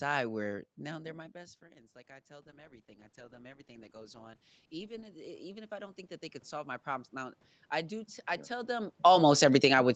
side where now they're my best friends like i tell them everything i tell them everything that goes on even even if i don't think that they could solve my problems now i do t- I yeah. tell them almost everything i would say